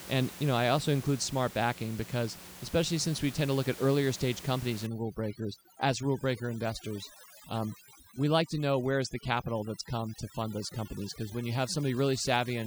And you know, I also include smart backing because especially since we tend to look at earlier stage companies and rule breakers as rule breaker investors, um, we like to know where is the capital that's come to fund those companies. Because when you have somebody really savvy on